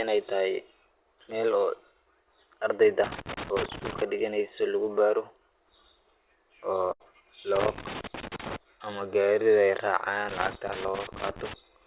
inay tahay meel oo ardeyda oo iskuulka diganeyso lugubaaro oo ama gaarida ay raacaan lacagta loogu qaato